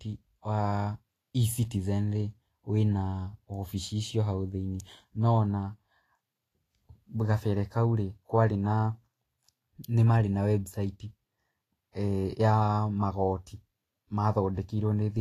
wa E-Citizen rĩ wĩna wabici icio hau thĩiniĩ. No ona gabere kau rĩ, nĩ marĩ na webcaiti ya magooti mathondekirwo nĩ